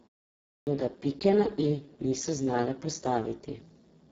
Toda pike na i niso znale postaviti.